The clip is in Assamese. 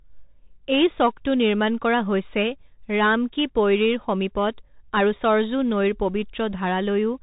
এই চকটো নিৰ্মাণ কৰা হৈছে ৰাম কী পৈড়ী ৰ সমীপত আৰু সৰজু নৈৰ পবিত্ৰ ধাৰালৈও